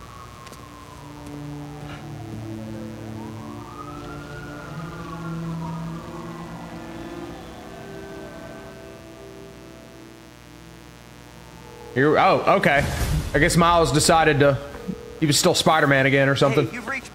Oh, okay. I guess Miles decided to... He was still Spider-Man again or something. Hey, you've reached